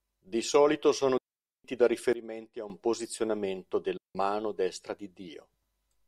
Di solito sono da riferimenti a un posizionamento della "mano destra di Dio".